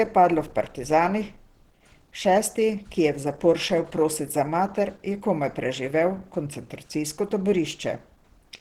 je padlo v partizanih, šesti, ki je v zapor šel prosit za mater, je komaj preživel koncentracijsko taborišče.